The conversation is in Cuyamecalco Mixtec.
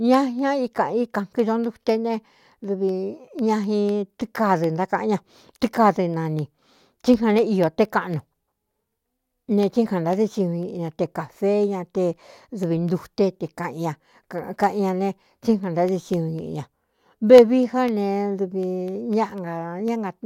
ña ña í kāꞌan í kankɨdo ntuté ne dɨvi ñajin tɨkadɨ ntákaꞌan ña tɨkadɨ nani tsí jan né iō té kaꞌnu ne tsí jan ntádé tsiñu ñɨꞌi ña te kāfee ña te dɨvi ntuté te kaꞌn ña kaꞌan ña ne tsí jan ntáde tsiu ñiꞌi ña vevií já ne dvi